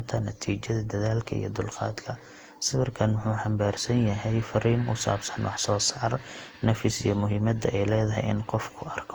natiijada dadaalka iyo dulqaadka. Sawirkan wuxuu xambaarsan yahay farriin ku saabsan wax-soo-saar, nafis, iyo muhiimadda ay leedahay in qofku arko